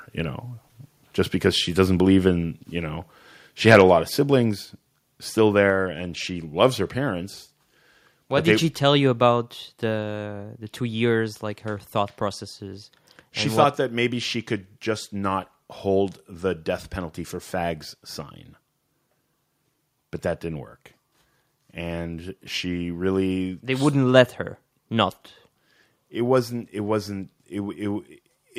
you know, just because she doesn't believe in, you know, she had a lot of siblings still there and she loves her parents. What did they, she tell you about the the two years, like her thought processes? She thought what... that maybe she could just not hold the death penalty for fags sign, but that didn't work and she really they wouldn't let her not it wasn't it wasn't it, it